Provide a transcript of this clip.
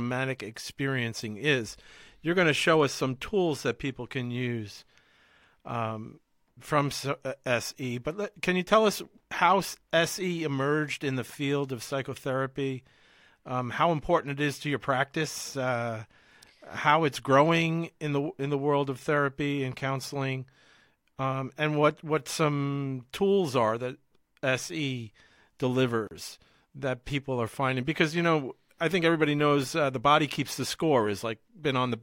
somatic experiencing is. You're going to show us some tools that people can use um, from SE. Uh, but can you tell us how SE emerged in the field of psychotherapy? Um, how important it is to your practice? Uh, how it's growing in the in the world of therapy and counseling, um, and what what some tools are that SE delivers that people are finding because you know I think everybody knows uh, the body keeps the score is like been on the